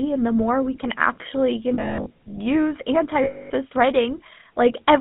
and the more we can actually, you know, use anti-racist writing like